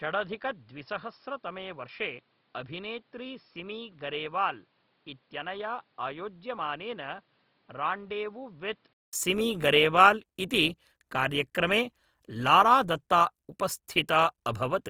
षडधिकद्विसहस्रतमे वर्षे अभिनेत्री सिमी गरेवाल् इत्यनया आयोज्यमानेन रान्डेवु विथ् सिमी गरेवाल् इति कार्यक्रमे लारा दत्ता उपस्थिता अभवत्।